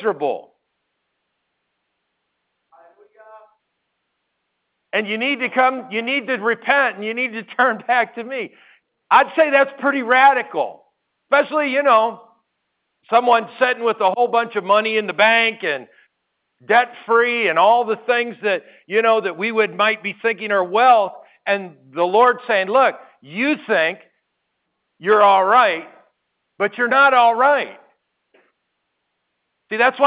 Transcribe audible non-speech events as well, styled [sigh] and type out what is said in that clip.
miserable. And you need to come, you need to repent and you need to [laughs] turn back to me. I'd say that's pretty radical, especially, you know, someone sitting with a whole bunch of money in the bank and debt free and all the things that, you know, that we would might be thinking are wealth. And the Lord saying, look, you think you're all right, but you're not all right. See, that's why